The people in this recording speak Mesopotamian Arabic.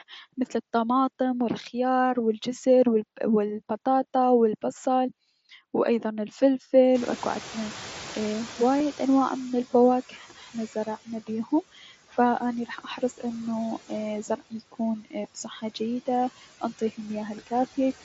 مثل الطماطم و الخيار و الجزر و البطاطة و البصل، و ايضا الفلفل و اكو عدنا هواية انواع من الفواكه احنا زرعنا بيهم, فاني راح احرص انو زرعي يكون بصحة جيدة ، انطيه المياه الكافية يكون